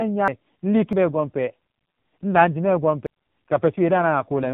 nyare inli tumbe gonpe inlaa injime gonpe ga peshi we danan a kolan